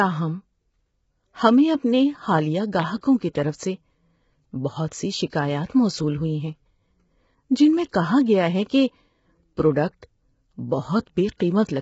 تاہم، ہمیں اپنے حالیہ گاہکوں کی طرف سے بہت سی شکایات موصول ہوئی ہیں جن میں کہا گیا ہے کہ پروڈکٹ بہت بے قیمت